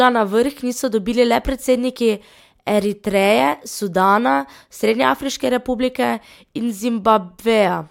na vrh niso dobili le predsedniki Eritreje, Sudana, Srednjeafriške republike in Zimbabveja.